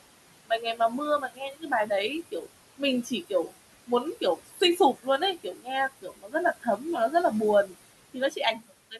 bài ngày mà mưa mà nghe những cái bài đấy kiểu mình chỉ kiểu muốn kiểu suy sụp luôn ấy kiểu nghe kiểu nó rất là thấm mà nó rất là buồn thì nó chỉ ảnh hưởng đến